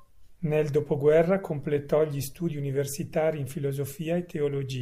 Nel dopoguerra completò gli studi universitari in filosofia e teologia.